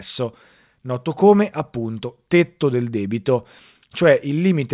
noto come appunto tetto del debito, cioè il limite